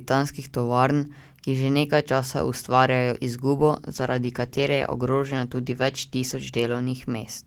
britanskih tovarn, ki že nekaj časa ustvarjajo izgubo, zaradi katere je ogroženo tudi več tisoč delovnih mest.